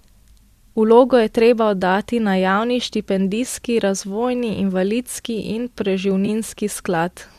Vlogo je treba oddati na Javni štipendijski, razvojni, invalidski in preživninski sklad.